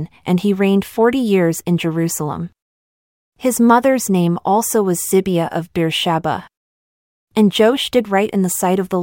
and he reigned forty years in Jerusalem. His mother's name also was Zibiah of Beersheba. And Joash did right in the sight of the